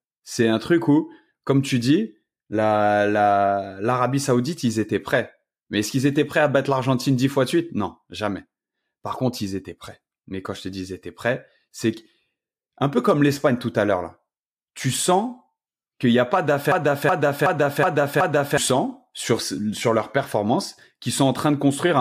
c'est un truc où, comme tu dis, la, l'Arabie Saoudite, ils étaient prêts. Mais est-ce qu'ils étaient prêts à battre l'Argentine dix fois de suite Non, jamais. Par contre, ils étaient prêts. Mais quand je te dis ils étaient prêts, c'est un peu comme l'Espagne tout à l'heure là. Tu sens qu'il n'y a pas d'affaires sens sur sur leur performance qu'ils sont en train de construire un